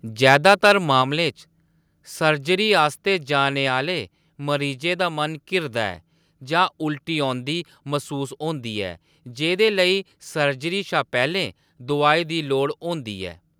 जैदातर मामलें च, सर्जरी आस्तै जाने आह्‌‌‌ले मरीजें दा मन घिरदा ऐ जां उल्टी औंदी मसूस होंदी ऐ जेह्‌दे लेई सर्जरी शा पैह्‌‌‌लें दोआई दी लोड़ होंदी ऐ।